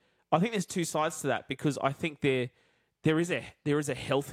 I think there's two sides to that because I think there there is a there is a healthiness